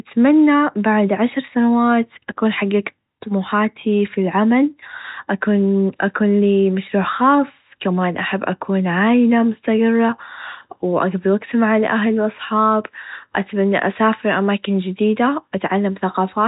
أتمنى بعد عشر سنوات اكون حققت طموحاتي في العمل اكونلي مشروع خاص كمان احب اكون عايله مستقله و اقدي وقت مع الاهل و الاصحاب اتمنى اسافر اماكن چديده اتعلم ثقافات